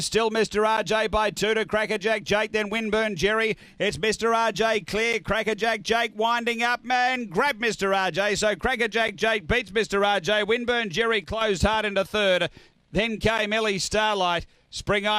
still Mr. RJ by two to Crackerjack Jake then Winburn Jerry. It's Mr. RJ Clear, Crackerjack Jake winding up, man. Grab Mr. RJ. So Crackerjack Jake beats Mr. RJ. Winburn Jerry closed hard into third. Then came Ellie Starlight, Spring